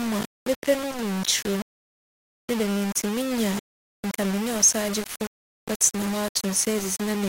mu a mepɛ no mu nkyerɛmu. Ne dɛm ntsi minya nkyɛ menye ͻsagyefo bɛtsena hͻ ato nsa edzidzi na